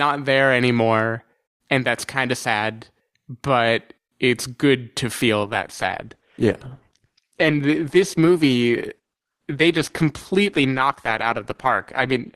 not there anymore, and that's kind of sad, but it's good to feel that sad. Yeah. And th- this movie they just completely knock that out of the park. I mean,